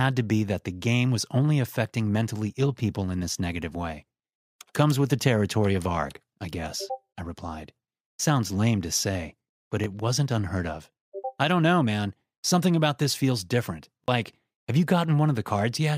had to be that the game was only affecting mentally ill people in this negative way. Comes with the territory of ARG, I guess, I replied. Sounds lame to say, but it wasn't unheard of. I don't know, man. Something about this feels different. Like, have you gotten one of the cards yet?